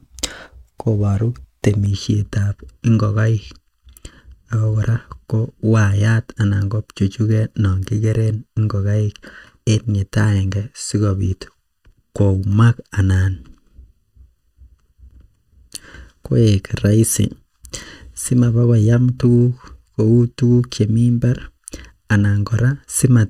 koboruu temisheet ab ngogaik ooh kora waiyaat anan ko pchuchuget non kigereen ingogaik en oldo aenge sigibiit koumaak anan koeek roisi, simabagoyaam tuguk chemii imbaar anan koraa